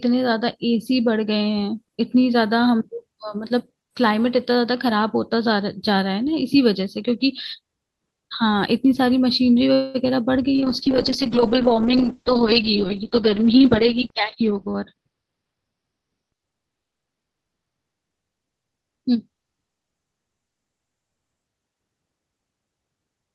इतने ज्यादा एसी बढ़ गए हैं इतनी ज्यादा हम अ, मतलब क्लाइमेट इतना ज्यादा खराब होता जा रहा जा रहा है ना इसी वजह से क्योंकि हाँ इतनी सारी मशीनरी वगैरह बढ़ गई है उसकी वजह से ग्लोबल वार्मिंग तो होएगी ही होएगी तो गर्मी ही बढ़ेगी क्या ही होगा और हम्म,